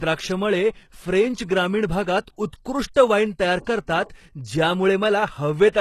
द्राक्षमळे फ्रेंच ग्रामीण भागात उत्कृष्ट वाईन तयार करतात, ज्यामुळे मला हवेत